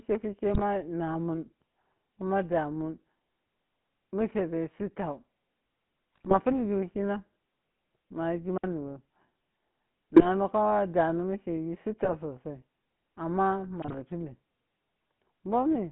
pike pike ma namun ka ma damun mike tayi sifau muha pilo gi wukinam- mah yighi manjwen nano ka dano mike yighe sifau sosai amma mwari pilim. Momi